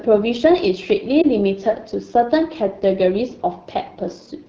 provision is strictly limited to certain categories of pet pursuit